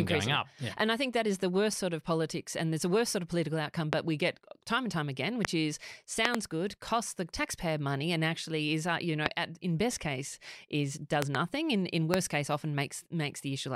Increasing. going up. Yeah. And I think that is the worst sort of politics, and there's a worst sort of political outcome, but we get time and time again, which is sounds good, costs the taxpayer money, and actually is, uh, you know, at, in best case, is does nothing. In, in worst case, often makes makes the issue